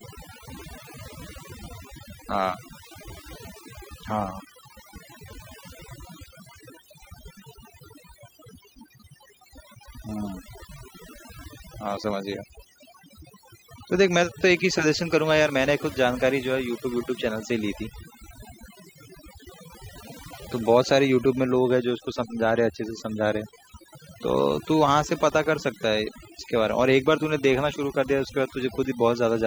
हाँ हाँ हम्म हाँ समझ गया तो देख मैं तो एक ही सजेशन करूंगा यार मैंने खुद जानकारी जो है यूट्यूब यूट्यूब चैनल से ली थी तो बहुत सारे यूट्यूब में लोग हैं जो उसको समझा रहे हैं अच्छे से समझा रहे हैं तो तू वहां से पता कर सकता है इसके बारे में और एक बार तूने देखना शुरू कर दिया उसके बाद तुझे खुद ही बहुत ज्यादा